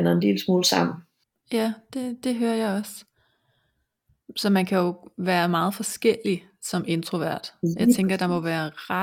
en lille smule sammen. Ja, det, det hører jeg også. Så man kan jo være meget forskellig som introvert. Jeg tænker, der må være ret